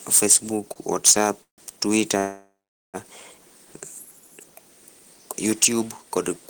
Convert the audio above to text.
Facebook, WhatsApp, Twitter YouTube kod